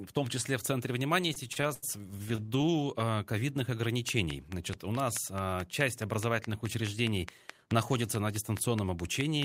в том числе в центре внимания, сейчас ввиду а, ковидных ограничений. Значит, у нас часть образовательных учреждений – находится на дистанционном обучении. Часть